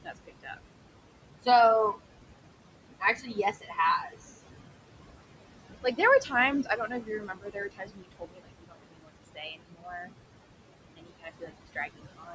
that's picked up. So, actually, yes, it has. Like, there were times, I don't know if you remember, there were times when you told me, like, you don't really know what to say anymore and then you kind of feel like it's dragging